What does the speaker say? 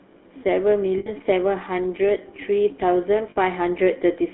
seven million seven hundred three thousand five hundred thirty